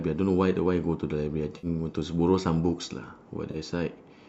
I don't know why the why go to the library I think go to borrow some books lah go that side